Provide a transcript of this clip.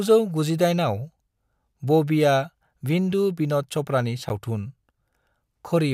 1998 आव, बबिआ विधु बिन'द च'पड़ानि सावथुन, खरिबआव